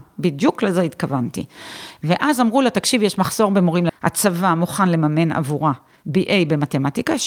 בדיוק לזה התכוונתי. ואז אמרו לה, תקשיב, יש מחסור במורים הצבא מוכן לממן עבורה BA במתמטיקה,